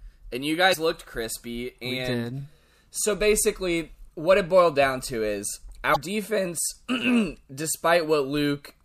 And you guys looked crispy. And we did. So basically, what it boiled down to is our defense, despite what Luke